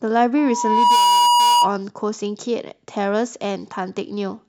the library recently did a roadshow on Koh Seng Kiat Terence and Tan Teck Neo